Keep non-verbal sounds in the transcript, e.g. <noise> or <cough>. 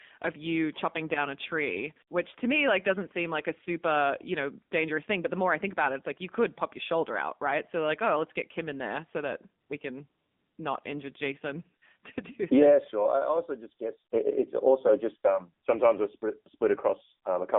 of you chopping down a tree, which to me like doesn't seem like a super you know dangerous thing. But the more I think about it, it's like you could pop your shoulder out, right? So like, oh, let's get Kim in there so that we can not injure Jason <laughs> to do. Yeah, sure. I also just guess it's also just um, sometimes we're split, split across um, a couple